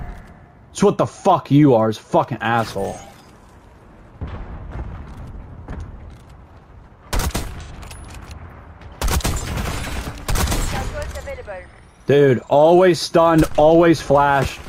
It's what the fuck you are, is fucking asshole. Dude, always stunned, always flashed.